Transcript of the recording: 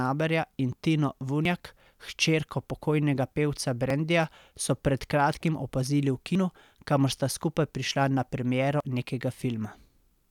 Naberja in Tino Vunjak, hčerko pokojnega pevca Brendija, so pred kratkim opazili v kinu, kamor sta skupaj prišla na premiero nekega filma.